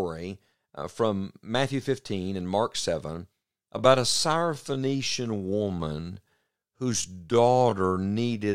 uh, from Matthew 15 and Mark 7 about a Syrophoenician woman whose daughter needed